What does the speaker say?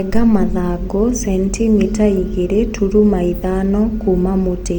Renga mathangũ centimita igĩrĩ turuma thano nginya ithano kuuma mutĩĩnĩ.